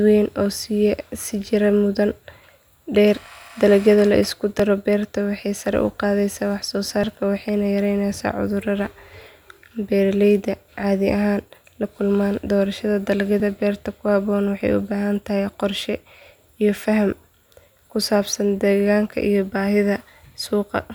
weyn oo sii jiraya muddo dheer. Dalagyada la isku daro beerta waxay sare u qaadaan wax soo saarka waxayna yareeyaan cudurrada beeraleyda caadi ahaan la kulmaan. Doorashada dalagyada beerta ku habboon waxay u baahan tahay qorshe iyo faham ku saabsan deegaanka iyo baahida suuqa.